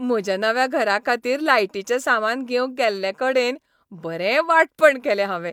म्हज्या नव्या घराखातीर लायटीचें सामान घेवंक गेल्लेकडेन बरें वांटपण केलें हांवें!